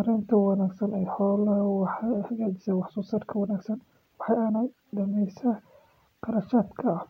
Maaraynta wanaagsan ee xoolaha waxa ay xaqiijisaa wax soo saarka wanaagsan, waxa aanay dhimaysaa kharashaadka